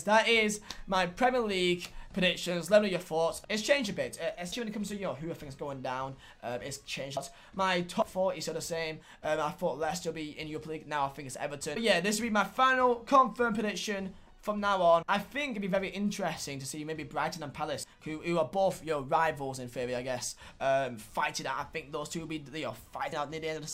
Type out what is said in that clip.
that is my Premier League predictions. Let me know your thoughts. It's changed a bit, especially when it comes to you know who I think is going down. Um, it's changed lot. My top thought each are the same. Um, I thought Leicester will be in your League. Now I think it's Everton. But yeah, this will be my final confirmed prediction from now on. I think it'd be very interesting to see maybe Brighton and Palace, who, who are both your know, rivals in theory, I guess, um, fighting out. I think those two will be you know, fighting out near the end of the